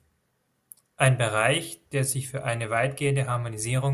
Ein Bereich, der sich für eine weitgehende Harmonisierung